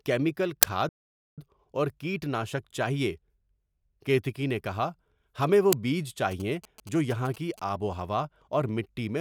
chemical کھاد اور کیٹ ناشک چاہئے، کیتکی نے کہا ہمیں وہ بیج چاہیئں جو یہاں کی آب و ہوا اور مٹی میں